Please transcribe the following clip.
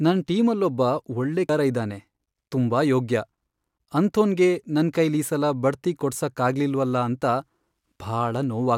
ನನ್ ಟೀಮಲ್ಲೊಬ್ಬ ಒಳ್ಳೆ ಇದಾನೆ, ತುಂಬಾ ಯೋಗ್ಯ.. ಅಂಥೋನ್ಗೆ ನನ್ಕೈಲೀಸಲ ಬಡ್ತಿ ಕೊಡ್ಸಕ್ಕಾಗ್ಲಿಲ್ವಲ ಅಂತ ಭಾಳ ನೋವಾಗ್ತಿದೆ.